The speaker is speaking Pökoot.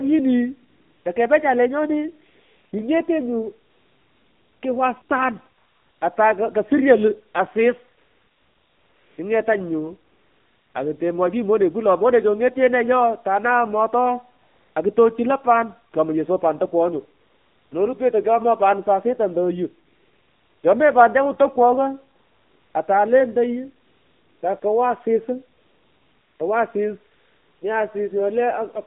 nganyini takepeche lenyoni ingetenyi uu kiwasan atay nyu kosulyo asis ugh ingetanyi nyu akutomwochinyi moneku ooh noneche ongetikeene ye ooh tanagha mot ooh akutochulo pani, kwomoy so pan tokwoghjo nyu ono wolu petoy kyomoi saa sita ndo oyu uu yomianyi pantangu tokwogh atay lentoy takowo asis ii kowo asis mi asis yole wi.